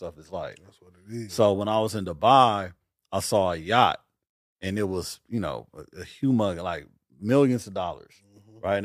stuff is like. That's what it is. So when I was in Dubai, I saw a yacht, and it was you know a, a humongous like millions of dollars, mm-hmm. right? And